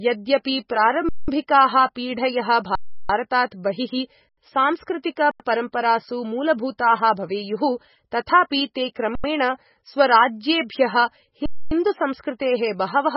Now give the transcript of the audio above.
यद्यपि प्रारम्भिकाः पीढयः भारतात् बहिः सांस्कृतिकपरम्परासु मूलभूताः भवेयुः तथापि ते क्रमेण स्वराज्येभ्यः हिन्दुसंस्कृतेः बहवः